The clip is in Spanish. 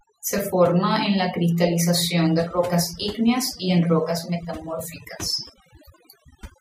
Se forma en la cristalización de rocas ígneas y en rocas metamórficas.